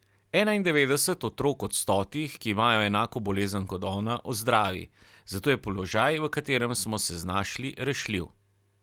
Enaindevetdeset otrok od stotih, ki imajo enako bolezen kot ona, ozdravi, zato je položaj, v katerem smo se znašli, rešljiv.